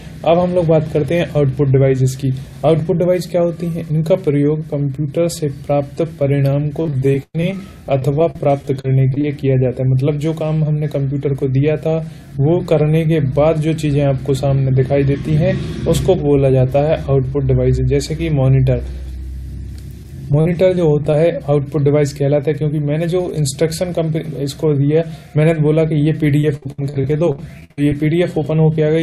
अब हम लोग बात करते हैं आउटपुट डिवाइसेस की आउटपुट डिवाइस क्या होती हैं इनका प्रयोग कंप्यूटर से प्राप्त परिणाम को देखने अथवा प्राप्त करने के लिए किया जाता है मतलब जो काम हमने कंप्यूटर को दिया था वो करने के बाद जो चीज़ें आपको सामने दिखाई देती हैं उसको बोला जाता है आउटपुट डिवाइस जैसे कि मॉनिटर मॉनिटर जो होता है आउटपुट डिवाइस कहलाता है क्योंकि मैंने जो इंस्ट्रक्शन कंपनी इसको दिया मैंने बोला कि ये पीडीएफ ओपन करके दो तो ये पीडीएफ ओपन होके आ गई